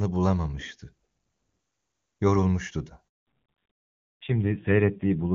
bulamamıştı. Yorulmuştu da. Şimdi seyrettiği bulut